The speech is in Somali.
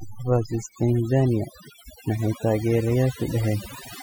v Tanzania: maxay taageerayaashu dhaheen?